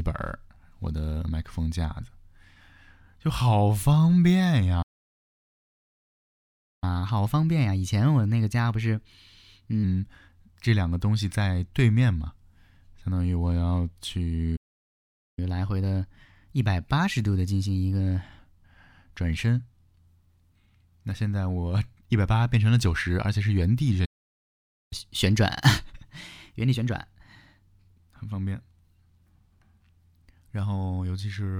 本儿。我的麦克风架子就好方便呀，好方便呀！以前我那个家不是，嗯，这两个东西在对面嘛，相当于我要去来回的，一百八十度的进行一个转身。那现在我一百八变成了九十，而且是原地旋转，原地旋转，很方便。然后，尤其是